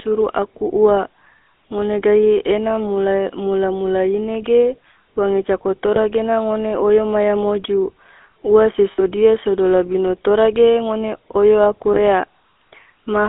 suru aku ua, ngone gahi ena mula mula-mula ine ge wange cako tora gena ngone oyo maya moju, ua se sodia sodo labino tora ge ngone oyo aku rea,